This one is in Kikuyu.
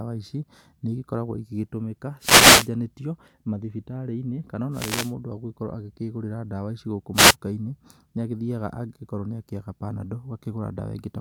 ici nĩ igĩkoragwo igĩgĩtũmĩka cigĩcenjanĩtio mathibitarĩ-inĩ kana ona rĩrĩa mũndũ agũgĩkorwo agĩkĩgũrĩra ndawa ici gũkũ matuka-inĩ. Nĩ agĩthiaga angĩgĩkorwo nĩ akĩaga panadol, agakĩgũra ndawa ingĩ ta